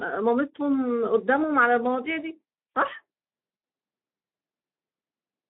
مامتهم قدامهم على المواضيع دي صح